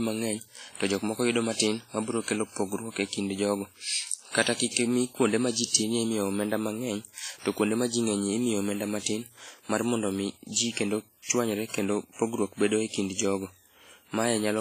mang'eny, to jok moko yudo matin mabro kelo pogruok e kind jogo. Kata kik imi kwonde ma ji tin ye, imiyo omenda mnag'eny, to kwonde ma ji ng'enyye imiyo omenda matin mar mondo omi ji kendo chwanyre, kendo pogruok bedo e kind jogo. Mae nyalo